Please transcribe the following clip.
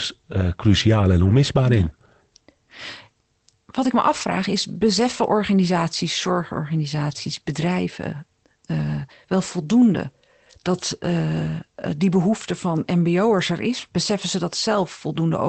eh, cruciaal en onmisbaar in. Wat ik me afvraag is: beseffen organisaties, zorgorganisaties, bedrijven wel voldoende dat eh, die behoefte van MBO'ers er is. Beseffen ze dat zelf voldoende ook